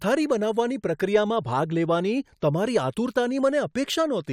પથારી બનાવવાની પ્રક્રિયામાં ભાગ લેવાની તમારી આતુરતાની મને અપેક્ષા નહોતી.